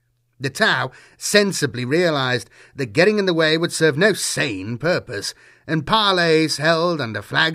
The Tau sensibly realized that getting in the way would serve no sane purpose, and parleys held under flags